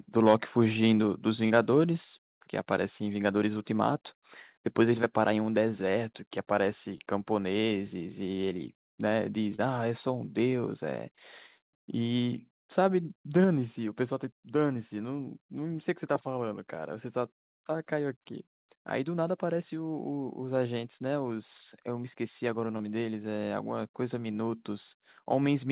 do Loki fugindo dos Vingadores, que aparece em Vingadores Ultimato. Depois ele vai parar em um deserto que aparece camponeses e ele né, diz: Ah, eu sou um deus, é, e, sabe, dane-se, o pessoal tá, tipo, dane-se, não, não sei o que você tá falando, cara, você tá, tá, caiu aqui. Aí do nada aparece o, o- os agentes, né, os, eu me esqueci agora o nome deles, é alguma coisa Minutos, Homens